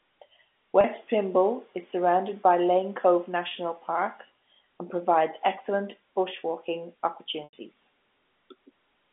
West Pymble is surrounded by Lane Cove National Park and provides excellent bushwalking opportunities.